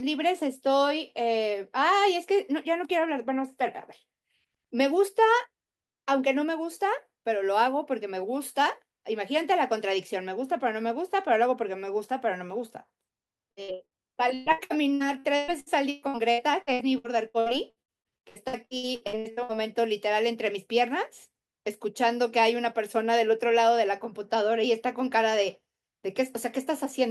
libres estoy, eh, ay, es que no- ya no quiero hablar, bueno, espera, a ver. Me gusta, aunque no me gusta, pero lo hago porque me gusta. Imagínate la contradicción, me gusta, pero no me gusta, pero lo hago porque me gusta, pero no me gusta. Eh, salir a caminar tres veces al día con Greta, que es mi border collie, que está aquí en este momento literal entre mis piernas, escuchando que hay una persona del otro lado de la computadora y está con cara de, de qué, o sea, ¿qué estás haciendo,